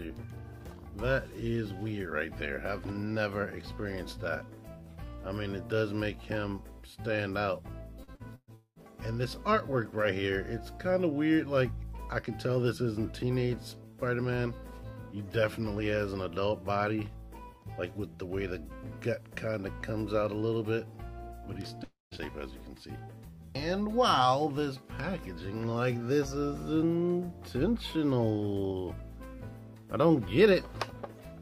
to. That is weird right there. I've never experienced that. I mean, it does make him stand out. And this artwork right here, it's kind of weird. Like, I can tell this isn't teenage Spider Man. He definitely has an adult body, like with the way the gut kind of comes out a little bit. But he's still shape, as you can see. And wow, this packaging, like, this is intentional. I don't get it.